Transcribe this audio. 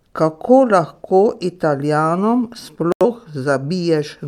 Kako lahko Italijanom sploh zabiješ